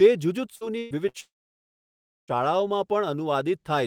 તે જુજુત્સુની વિવિધ શાળાઓમાં પણ અનુવાદિત થાય